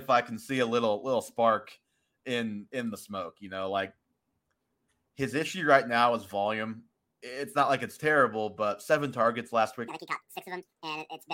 if I can see a little little spark in in the smoke. You know, like his issue right now is volume. It's not like it's terrible, but seven targets last week. I think he caught six of them, and it, it's been